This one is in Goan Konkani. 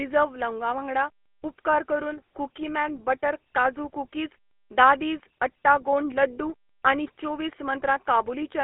रिजर्व लवंगा वांगडा, उपकार करून कुकीमॅन बटर काजू कुकीज, दादीज अट्टा गोंड लड्डू आनी चोवीस मंत्रा काबुली